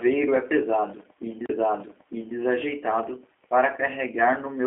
chaveiro é pesado e desajeitado para carregar no meu